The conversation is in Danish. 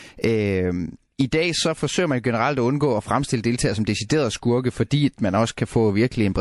Øh, i dag så forsøger man generelt at undgå at fremstille deltagere som deciderede skurke, fordi man også kan få virkelig en